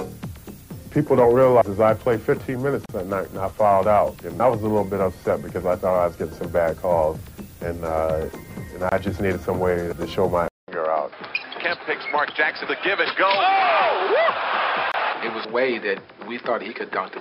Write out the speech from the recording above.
People don't realize is I played 15 minutes that night and I fouled out. And, I was a little bit upset because I thought I was getting some bad calls and uh, and I just needed some way to, to, show my anger out. Kemp picks Mark Jackson, the give and go. Oh! It was way that we thought he could dunk the